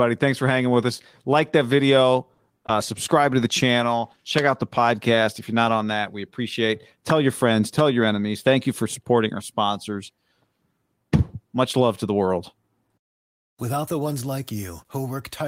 Thanks for hanging with us. Like that video. Uh, subscribe to the channel. Check out the podcast. If you're not on that, we appreciate. Tell your friends. Tell your enemies. Thank you for supporting our sponsors. Much love to the world. Without the ones like you who work